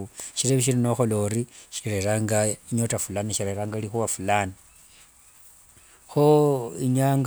shirebe shino nohola ori, shilelanga nyota fulani, shilelanga lihua fulani. Ho inyanga